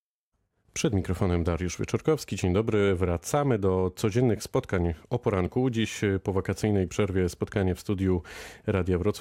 Przed mikrofonem Dariusz Wieczorkowski. Dzień dobry. Wracamy do codziennych spotkań o poranku. Dziś po wakacyjnej przerwie spotkanie w studiu Radia